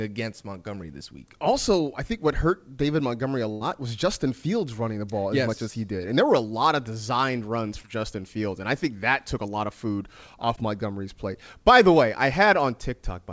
against Montgomery this week. Also, I think what hurt David Montgomery a lot was Justin Fields running the ball as yes. much as he did. And there were a lot of designed runs for Justin Fields. And I think that took a lot of food off Montgomery's plate. By the way, I had on TikTok, by